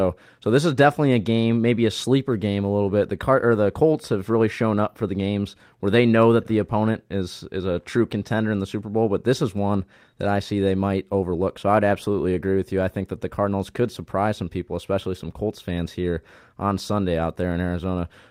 so this is definitely a game, maybe a sleeper game a little bit. The cart or the Colts have really shown up for the games where they know that the opponent is is a true contender in the Super Bowl, but this is one that I see they might overlook. So I'd absolutely agree with you. I think that the Cardinals could surprise some people, especially some Colts fans here on Sunday out there in Arizona.